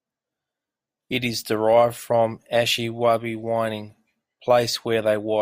It is derived from "ashiwabiwining" "place where they